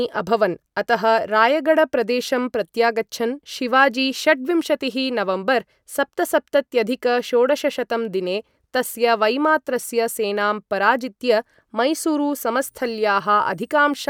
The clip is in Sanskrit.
अभवन्, अतः रायगढ प्रदेशं प्रत्यागच्छन् शिवाजी, षड्विंशतिः नवम्बर् सप्तसप्तत्यधिक षोडशशतं दिने तस्य वैमात्रस्य सेनां पराजित्य मैसूरु समस्थल्याः अधिकांशां